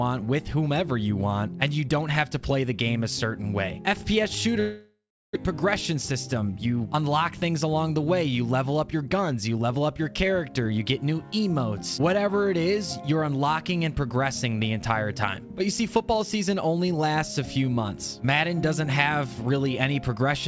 want, with whomever you want, and you don't have to play the game a certain way. FPS shooters progression system. You unlock things along the way. You level up your guns. You level up your character. You get new new emotes. Whatever it is, you're unlocking and progressing the entire time. But you see, football season only lasts a few months. Madden doesn't have really any progression